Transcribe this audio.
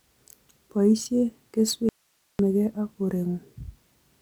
Boisie keswek nomegei ak koreng'ung